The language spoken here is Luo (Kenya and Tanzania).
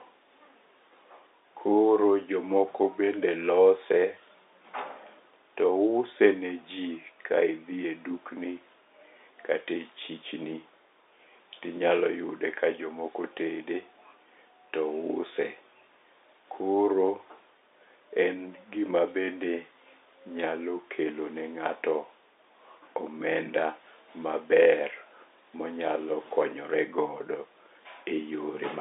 koro jomoko bende lose to useneji, ka ithie dukni kata e chichni to inyalo yude ka jomoko bende use, koro en gima bende nyalo kelone nga'to omenda maber monyalo konyoregodo e yore